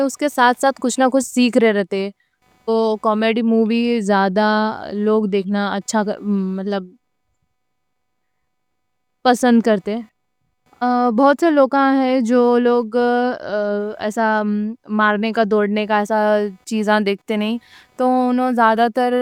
اس کے ساتھ زیادہ تر کچھ نہ کچھ سیکھ رہے۔ تو کومیڈی مووی زیادہ دیکھنا لوگ اچھا مطلب۔ موویز زیادہ دیکھنے کا پسند کرتے۔ لوگ ہیں جو مارنے کا دوڑنے کا پسند کرتے نہیں، تو کومیڈی موویز زیادہ دیکھنے